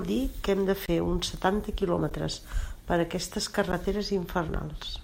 dir que hem de fer uns setanta quilòmetres per aquestes carreteres infernals.